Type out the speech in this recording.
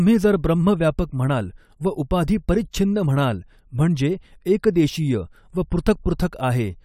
तुम्ही जर ब्रह्म व्यापक म्हणाल व उपाधी परिच्छिन्न म्हणाल म्हणजे एकदेशीय व पृथक् पृथक् आहे